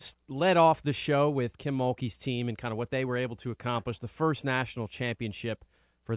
led off the show with Kim Mulkey's team and kind of what they were able to accomplish the first national championship for